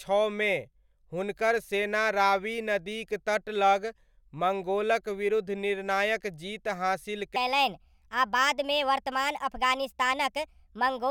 छओमे, हुनकर सेना रावी नदीक तट लग मङ्गोलक विरुद्ध निर्णायक जीत हासिल कयलनि, आ बादमे वर्तमान अफगानिस्तानक मङ्गोल